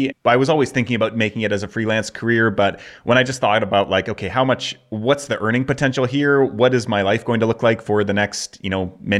I was always thinking about making it as a freelance career, but when I just thought about like, okay, how much what's the earning potential here? What is my life going to look like for the next, you know, many